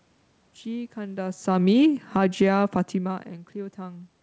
G Kandasamy Hajjah Fatimah and Cleo Thang